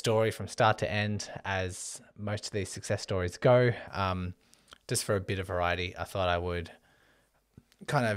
story from start to end, as most of these success stories go. Um, just for a bit of variety, I thought I would kind